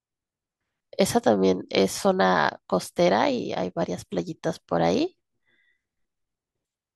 Esa también es zona costera y hay varias playitas por ahí.